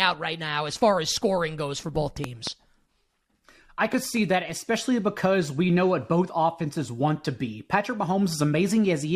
out right now as far as scoring goes for both teams? I could see that, especially because we know what both offenses want to be. Patrick Mahomes, is amazing as he